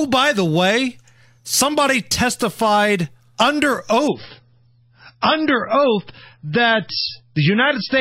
by the way, somebody testified under oath, under oath that the United States